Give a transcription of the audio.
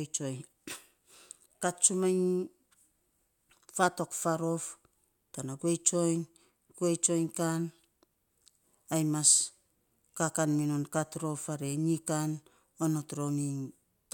tsoiny kat tsumanyi fatok farof tana guei tsoiny, guei tsoiny kan ai mas kominon kat rof farei nyi kat onot rom ma